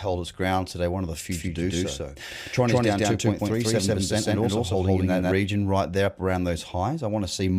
held its ground today, one of the few to do so. Tron is down 2.37% and also holding in that region right there up around those highs. I want to see